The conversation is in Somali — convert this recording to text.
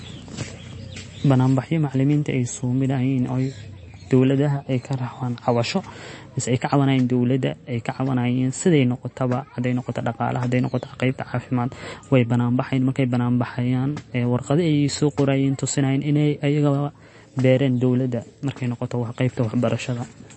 Banan baxhiyo macalamiinta ay suu binay inay ooy dooladaha ay ka raawan cawasho, isaga ka cawaanaayin dawlada ay ka cawaanaayeen siday noqotahay, haday noqota dhaqaale, haday noqota qeybta caafimaad way banaan baxeen markay banaan baxayaan ee warqadii ay suu qorayn tusinayn inay ayagaga beeren dawladaha markay noqotahay qeybta waxbarashada.